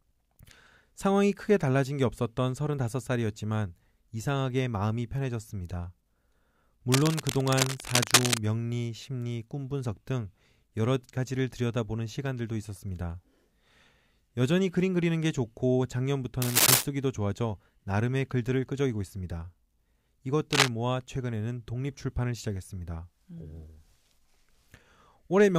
상황이 크게 달라진 게 없었던 35살이었지만 이상하게 마음이 편해졌습니다. 물론 그동안 사주, 명리, 심리, 꿈 분석 등 여러 가지를 들여다보는 시간들도 있었습니다. 여전히 그림 그리는 게 좋고 작년부터는 글쓰기도 좋아져 나름의 글들을 끄적이고 있습니다. 이것들을 모아 최근에는 독립 출판을 시작했습니다. 음. 올해